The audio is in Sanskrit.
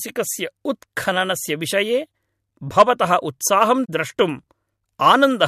उत्खननस्य विषये भवतः उत्साहं द्रष्टुम् आनन्दः